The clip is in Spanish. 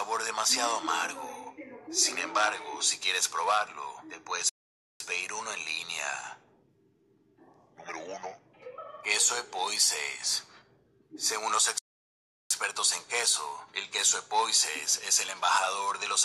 sabor demasiado amargo. Sin embargo, si quieres probarlo, te puedes pedir uno en línea. Número 1. Queso de Poises. Según los expertos en queso, el queso Epoises es el embajador de los